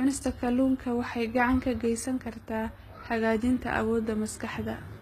Cunista kalluunka waxay gacan ka geysan kartaa hagaajinta awoodda maskaxda.